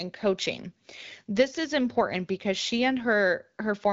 coaching. This is important because she and her her former